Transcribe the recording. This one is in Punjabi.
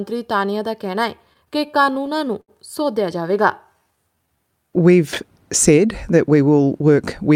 ਮੰਤਰੀ ਤਾਨੀਆ ਦਾ ਕਹਿਣਾ ਹੈ ਕਿ ਕਾਨੂੰਨਾਂ ਨੂੰ ਸੋਧਿਆ ਜਾਵੇਗਾ said that we will work